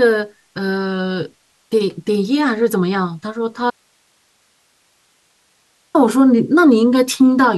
个呃点点烟还是怎么样？他说他那我说你那你应该听到有